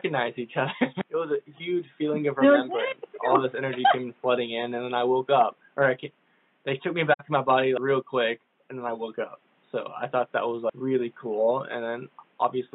recognized each other. it was a huge feeling of remembrance. All this energy came flooding in, and then I woke up, or I. Came, they took me back to my body real quick, and then I woke up. So I thought that was like, really cool. And then obviously